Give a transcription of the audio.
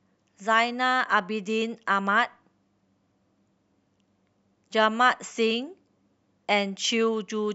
Zainal Abidin Ahmad Jamit Singh and Chew Joo